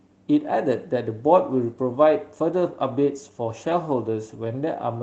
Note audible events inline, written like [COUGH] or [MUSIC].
it added that the board will [UNINTELLIGIBLE] provide further updates for shareholders when there are